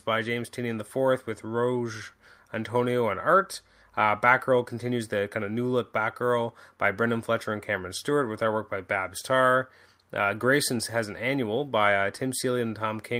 by James Tynion the Fourth with Roge, Antonio, and Art. Uh, Batgirl continues the kind of new look Batgirl by Brenden Fletcher and Cameron Stewart with our work by Babs Tarr. Uh, Grayson's has an annual by uh, Tim Seeley and Tom King